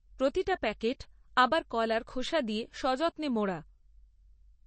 প্রতিটা প্যাকেট আবার কলার খোসা দিয়ে সযত্নে মোড়া।